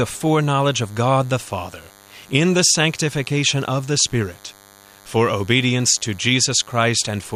the foreknowledge of God the Father, in the sanctification of the Spirit, for obedience to Jesus Christ and for